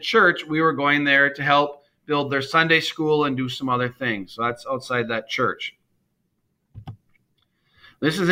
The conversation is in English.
church. We were going there to help build their Sunday school and do some other things. So that's outside that church. This is